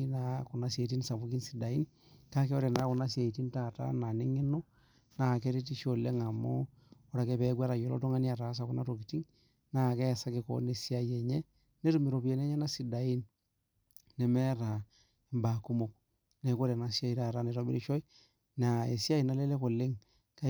etaa Kuna kuti siatin sidain. kake ore Kuna siatin taata anaa ine ng'eno. naa keretisho oleng, amu, ore ake peeku netayiolo oltungani ataasa Kuna tokitin naa keesaki keon esiai, enye. netum iropiyiani enyenak sidain. nemeeta imbaa kumok. Neeku ore ena siai taata naa esiai naalelek oleng kayieu